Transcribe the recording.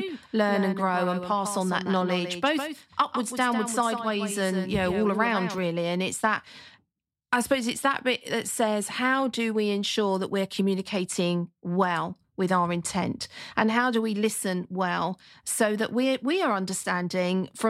to learn and grow and pass on that knowledge, both upwards, downwards, sideways, and, you know, all around really. And it's that, I suppose it's that bit that says, how do we ensure that we're communicating well? with our intent and how do we listen well so that we we are understanding from